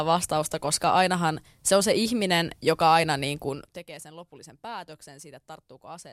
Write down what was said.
vastausta, koska ainahan se on se ihminen, joka aina niin kuin tekee sen lopullisen päätöksen siitä, tarttuuko